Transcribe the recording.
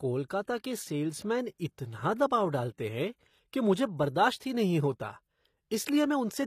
कोलकाता के सेल्समैन इतना दबाव डालते हैं कि मुझे बर्दाश्त ही नहीं होता, इसलिए मैं उनसे